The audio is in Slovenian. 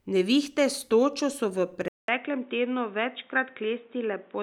Nevihte s točo so v preteklem tednu večkrat klestile po